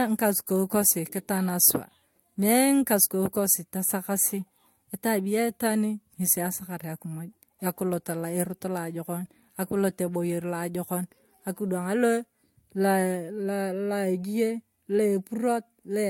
ng’ikasukou kosi kitana suwa kimie ng’ikasukou kosi tasakasi etabia aitani ng’esi asakar akumuj, akilot alorot aloajokon, akilot aboyer la ajokon, akidwana laa la la ejie, la epurot, la